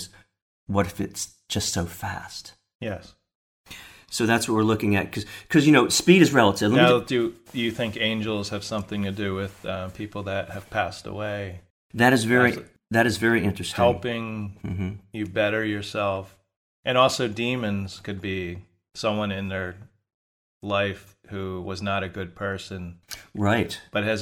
what if it's just so fast? Yes. So that's what we're looking at because because you know speed is relative. Let now, do you think angels have something to do with uh, people that have passed away? That is very That's, that is very interesting. Helping mm-hmm. you better yourself, and also demons could be someone in their life who was not a good person, right? But has